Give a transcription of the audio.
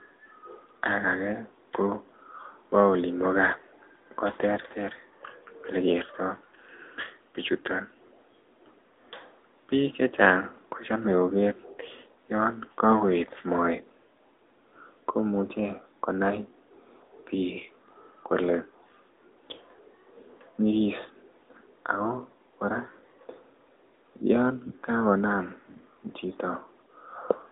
ko age kobo olin bo gaa ko terter Ole kertoi bichuto bik chechang ko chome koker olon ko koet moet komuche konai bik kole nyigis ako kora olan kakonam chito